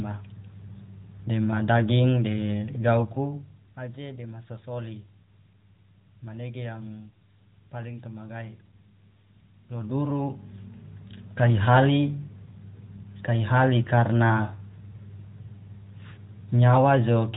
dema daging de gauku aje dema sosoli manege yang paling tomagae lo duru kai hali kai hali karna nyawa jo